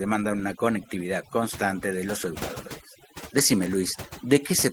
demandan una conectividad constante de los educadores. Decime Luis, ¿de qué se